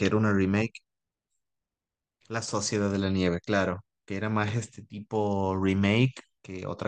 era una remake, La Sociedad de la Nieve, claro, que era más este tipo remake que otra